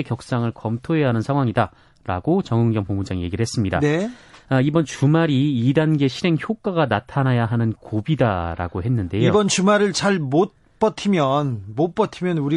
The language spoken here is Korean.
격상을 검토해야 하는 상황이다. 라고 정은경 본부장이 얘기를 했습니다. 네. 아, 이번 주말이 2단계 실행 효과가 나타나야 하는 고비다라고 했는데요. 이번 주말을 잘못 버티면 못 버티면 우리는